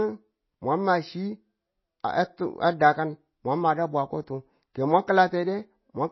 mwa ma chi a- a t a dakan mwa madu tuwe ka to ki mwa ki̱lade mwa